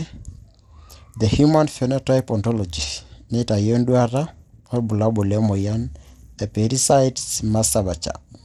the human phenotype ontology neitayio nduata wobulabul le moyian e perizaeus merzbacher.